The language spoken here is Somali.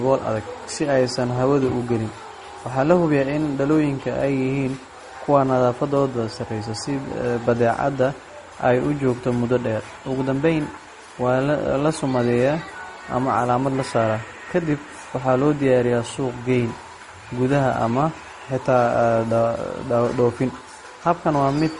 dabool adag si aysan hawadu u gelin. Waxaa la hubiyaa in dhalooyinka ay yihiin kuwo nadaafadoodu sareyso si badeecada ay u joogto muddo dheer. Ugu dambeyn, waa la summadeeyaa ama calaamad la saaraa, kadibna waxaa loo diyaariyaa suuq-geyn gudaha ah ama xitaa dhoofin. Habkan waa